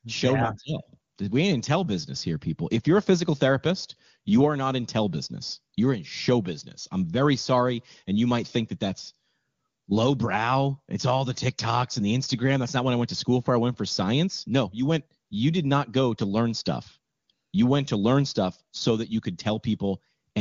Show yeah. not tell. We ain't in tell business here, people. If you're a physical therapist, you are not in tell business. You're in show business. I'm very sorry. And you might think that that's low brow. It's all the TikToks and the Instagram. That's not what I went to school for. I went for science. No, you went, you did not go to learn stuff. You went to learn stuff so that you could tell people